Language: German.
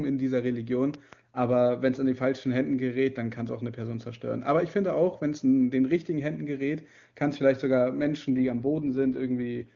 in dieser Religion, aber wenn es in die falschen Händen gerät, dann kann es auch eine Person zerstören. Aber ich finde auch, wenn es in den richtigen Händen gerät, kann es vielleicht sogar Menschen, die am Boden sind, irgendwie